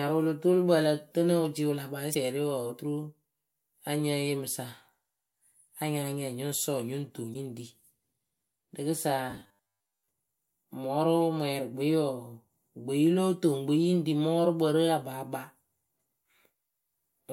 nyarʊʊ o lo toolu kpɨ ǝ lǝ tɨnɨ wɨ la kpaa sɨsiɛrɩ wɔɔ oturu, nya nyée yee mɨ sa, nya nyáa nyɛɛ nyɨ ŋ sɔɔ nyɨ ŋ toŋ nyɨ ŋ ɖi. Rɨkɨsaa mɔɔrʊ mwɛɛrɨkpɨwe wɔɔ, ŋkpɨ yɨ lóo toŋ kpɨ yɨ ŋ ɖi mɔɔrʊkpǝ rɨ akpaakpa. O